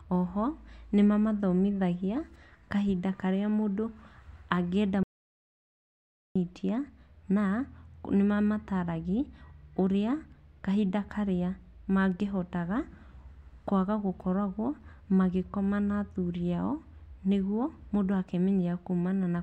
Oho nĩmamathomithagia kahinda karĩa mũndũ angĩenda angĩnyitia na nĩmamataragi ũrĩa kahinda karĩa mangĩhotaga kwaga gũkoragwo magĩkoma na athuri ao nĩguo mũndũ akemanyerera kumana na